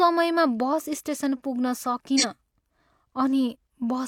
समयमा bus station पुग्न सकिनँ अनि बस